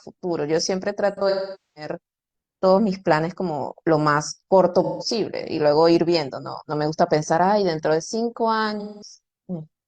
futuro. Yo siempre trato de tener todos mis planes como lo más corto posible y luego ir viendo, ¿no? No me gusta pensar, ay, dentro de cinco años. Mm.